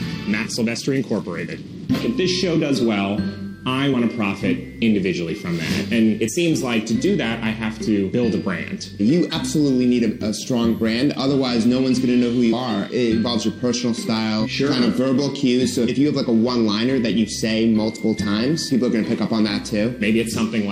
Max Silvestri Incorporated. If this show does well, I want to profit individually from that. And it seems like to do that, I have to build a brand. You absolutely need a, a strong brand. Otherwise, no one's going to know who you are. It involves your personal style, sure. kind of verbal cues. So if you have like a one liner that you say multiple times, people are going to pick up on that too. Maybe it's something